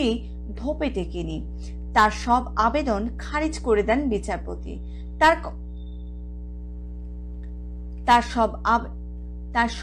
ধোপে টেকেনি তার সব আবেদন খারিজ করে দেন বিচারপতি তার তার সব তার